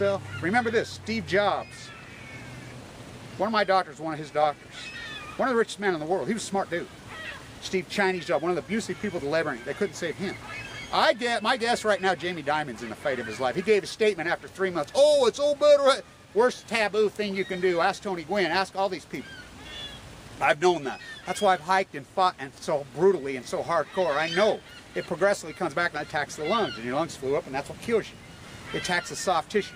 yourself? Remember this, Steve Jobs. One of my doctors, one of his doctors, one of the richest men in the world. He was a smart dude. Steve Chinese job, one of the Busey people delivering. They couldn't save him. I get my guess right now, Jamie Dimon's in the fight of his life. He gave a statement after three months. Oh, it's all better. Worst taboo thing you can do. Ask Tony Gwynn. Ask all these people. I've known that. That's why I've hiked and fought and so brutally and so hardcore. I know it progressively comes back and attacks the lungs, and your lungs flew up, and that's what kills you. It attacks the soft tissue